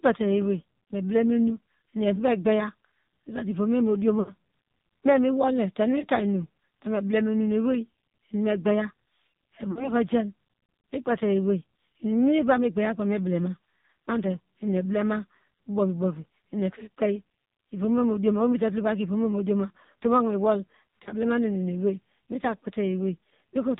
mukpetete ewei eni evamigbayei medo ivom modio memiwole tenu meta inum mebliema enu mu ewei eni megbeye mitakpete ewei me